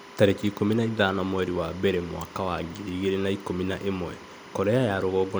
tarĩki ikũmi na ithano mweri wa mbere mwaka wa ngiri igĩrĩ na ikũmi na ĩmwe Korea ya rũgongo